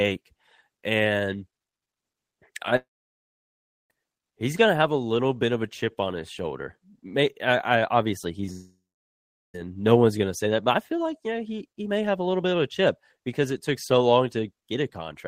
And I he's gonna have a little bit of a chip on his shoulder. May, I, I obviously he's and no one's gonna say that. But I feel like yeah, he he may have a little bit of a chip because it took so long to get a contract.